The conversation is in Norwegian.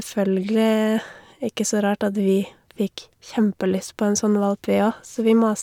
selvfølgelig ikke så rart at vi fikk kjempelyst på en sånn valp vi og, så vi maste